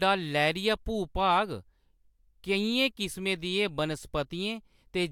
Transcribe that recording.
लैह्‌‌रिया भूभाग केइयें किसमें दियें वनस्पतियें ते